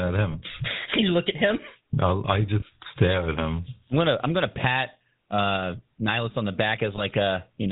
at him. Can you look at him? I'll, i just stare at him. I'm gonna I'm gonna pat uh, Nihilus on the back as like a you